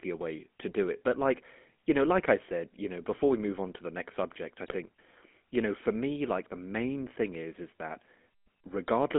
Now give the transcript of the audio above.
way to do it. But like, you know, like I said, you know, before we move on to the next subject, I think, you know, for me, like the main thing is, is that regardless